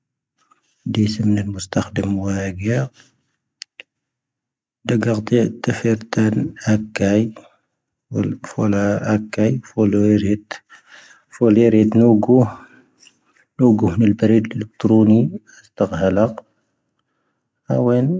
ⵏⵉⵍⴱⴰⵔⴻⴷ